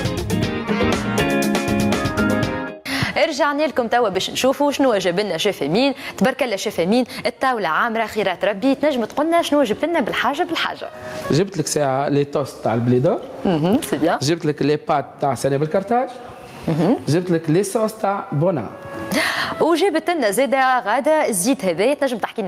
رجعنا لكم توا باش نشوفوا شنو جاب لنا شاف مين تبارك الله شاف مين الطاوله عامره خيرات ربي تنجم تقول لنا شنو جبت لنا بالحاجه بالحاجه جبت لك ساعه لي توست تاع البليدور اها سي بيان جبت لك لي بات تاع سلام اها جبت لك لي صوص تاع بونا وجابت لنا زاده غدا الزيت هذايا تنجم تحكي لنا